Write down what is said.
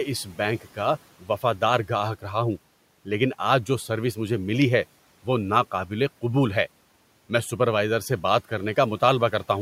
اس bank کا وفادار گاہک رہا ہوں لیکن آج جو سروس مجھے ملی ہے وہ ناقابل قبول ہے۔ میں سپروائزر سے بات کرنے کا مطالبہ کرتا ہوں!